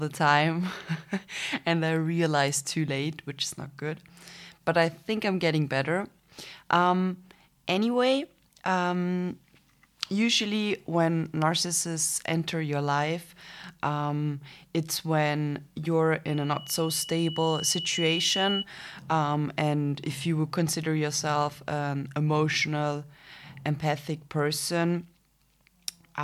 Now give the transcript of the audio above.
the time, and I realized too late, which is not good. But I think I'm getting better. Um, anyway, um, usually when narcissists enter your life um, it's when you're in a not so stable situation um, and if you consider yourself an emotional empathic person